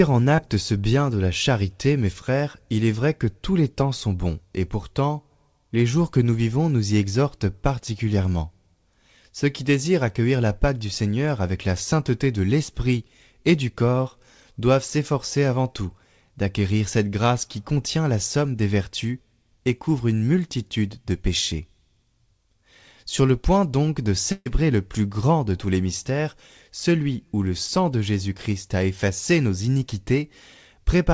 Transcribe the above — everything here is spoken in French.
en acte ce bien de la charité, mes frères, il est vrai que tous les temps sont bons, et pourtant, les jours que nous vivons nous y exhortent particulièrement. Ceux qui désirent accueillir la Pâque du Seigneur avec la sainteté de l'esprit et du corps doivent s'efforcer avant tout d'acquérir cette grâce qui contient la somme des vertus et couvre une multitude de péchés. Sur le point donc de célébrer le plus grand de tous les mystères, celui où le sang de Jésus-Christ a effacé nos iniquités, préparons